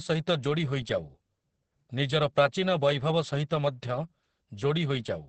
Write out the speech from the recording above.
ସହିତ ଯୋଡ଼ି ହୋଇଯାଉ, ନିଜର ପ୍ରାଚୀନ ବୈଭବ ସହିତ ମଧ୍ୟ ଯୋଡ଼ି ହୋଇଯାଉ ।